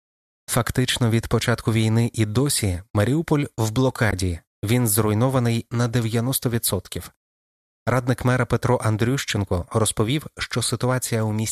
Фактично від початку війни і досі Маріуполь в блокаді, він зруйнований на 90%. Радник мера Петро Андрющенко розповів, що ситуація у